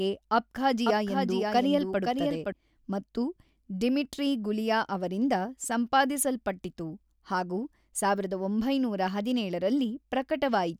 Abkhazia ಎಂದು ಕರೆಯಲ್ಪಡುತ್ತದೆ ಮತ್ತು ಡಿಮಿಟ್ರಿ ಗುಲಿಯಾ ಅವರಿಂದ ಸಂಪಾದಿಸಲ್ಪಟ್ಟಿತು ಹಾಗೂ ಸಾವಿರದ ಒಂಬೈನೂರ ಹದಿನೇಳರಲ್ಲಿ ಪ್ರಕಟವಾಯಿತು.